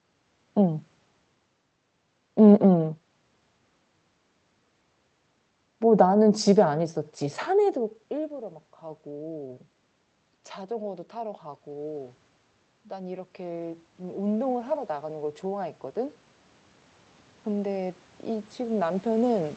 응, 응, 응. 뭐 나는 집에 안 있었지. 산에도 일부러 막 가고, 자전거도 타러 가고, 난 이렇게 좀 운동을 하러 나가는 걸 좋아했거든? 근데 이 지금 남편은